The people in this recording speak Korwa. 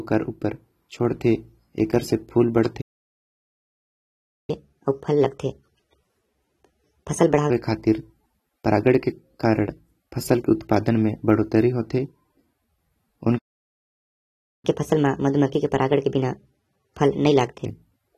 ओकर ऊपर छोड़ते एकर से फूल बढ़ते आऊ। फल लगते फसल बढ़ावे खातिर फसल के उत्पादन में बढ़ोतरी होते। उनके फसल में मधुमक्खी के परागण के बिना फल नई लगते।